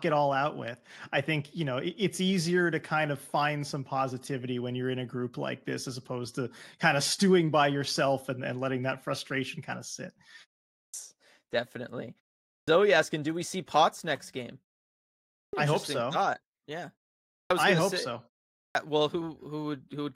it all out with. I think you know it, it's easier to kind of find some positivity when you're in a group like this as opposed to kind of stewing by yourself and, and letting that frustration kind of sit. Yes, definitely. Zoe asking, do we see Potts next game? an interesting I hope so. thought. Yeah. I was. I hope say, so. Well, who who would who would